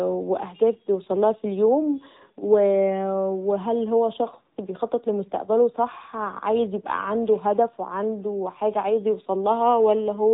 واهداف بيوصلها في اليوم وهل هو شخص بيخطط لمستقبله صح عايز يبقي عنده هدف و عنده حاجه عايز